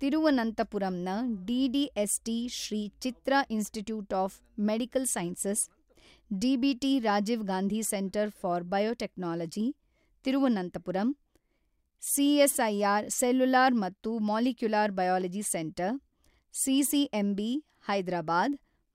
ತಿರುವನಂತಪುರಂನ D D S T Sree Chitra institute of medical sciences, DBT Rajiv Gandhi centre for biotechnology, Thiruvananthapuram, CSIR cellular ಮತ್ತು molecular biology centre CCMB, Hyderabad,